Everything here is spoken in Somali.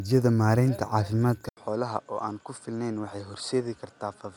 Barnaamijyada maaraynta caafimaadka xoolaha oo aan ku filnayn waxay horseedi kartaa